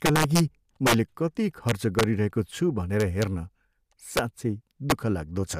लागि मैले कति खर्च गरिरहेको छु भनेर हेर्न साँच्चै दुःखलाग्दो